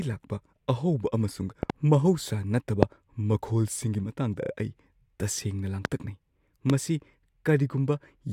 ꯂꯥꯛꯄ ꯑꯍꯧꯕ ꯑꯃꯁꯨꯡ ꯃꯍꯧꯁꯥ ꯅꯠꯇꯕ ꯃꯈꯣꯜꯁꯤꯡꯒꯤ ꯃꯇꯥꯡꯗ ꯑꯩ ꯇꯁꯦꯡꯅ ꯂꯥꯡꯇꯛꯅꯩ, ꯃꯁꯤ ꯀꯔꯤꯒꯨꯝꯕ